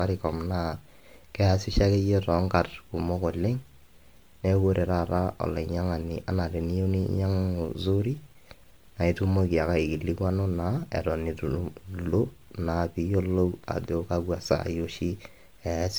safaricom naa keasisho akeyie toonkat kumok oleng', neeku wore taata olainyiangani enaa teneyiou ninyiangua zuri, naa itumoki ake aikilikuanu naa eton itu itum, pee iyiolou naa ajo kakwa sai oshi eeasisho